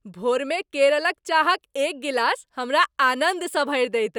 भोरमे केरलक चाहक एक गिलास हमरा आनन्दसँ भरि दैत